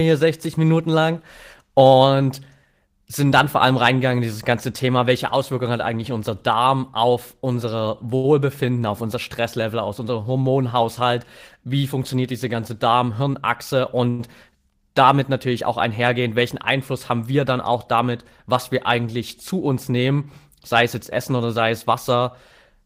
hier 60 Minuten lang und sind dann vor allem reingegangen in dieses ganze Thema, welche Auswirkungen hat eigentlich unser Darm auf unser Wohlbefinden, auf unser Stresslevel, auf unseren Hormonhaushalt, wie funktioniert diese ganze Darm-Hirnachse und damit natürlich auch einhergehend, welchen Einfluss haben wir dann auch damit, was wir eigentlich zu uns nehmen sei es jetzt Essen oder sei es Wasser,